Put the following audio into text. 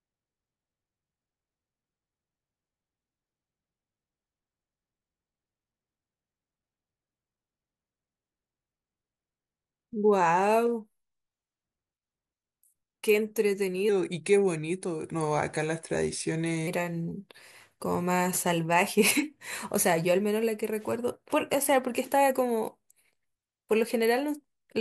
Wow, qué entretenido y qué bonito. No, acá las tradiciones eran como más salvajes. O sea, yo al menos la que recuerdo, por- o sea, porque estaba como Por lo general, los-